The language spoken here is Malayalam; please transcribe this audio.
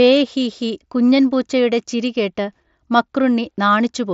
ബേ ഹി ഹി കുഞ്ഞൻ പൂച്ചയുടെ ചിരി കേട്ട് മക്രുണ്ണി നാണിച്ചുപോയി